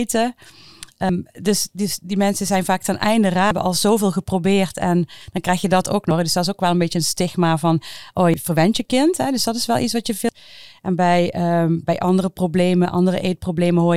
eten. Ehm, dus, dus die mensen zijn vaak ten einde raad al zoveel geprobeerd en dan krijg je dat ook nog horen. Dus dat is ook wel een beetje een stigma van, oh verwend je kind. Hè? Dus dat is wel iets wat je veel En bij, ehm, bij andere problemen, andere eetproblemen hoor